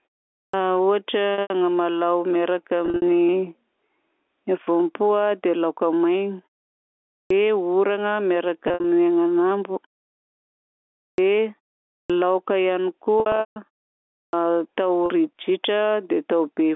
ohatra anamalaho miaraka amin'ny voampoa, dia laoka maigna, dia ôragna miaraka amin'ny ananambo. Dia laoka ihany koa atao ridritra dia atao be